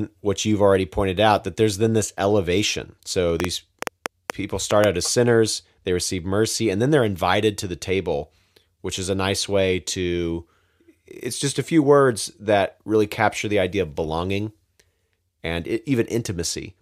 what you've already pointed out that there's then this elevation. So these people start out as sinners, they receive mercy, and then they're invited to the table which is a nice way to it's just a few words that really capture the idea of belonging and it, even intimacy.